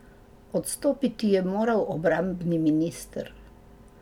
Odstopiti je moral obrambni minister.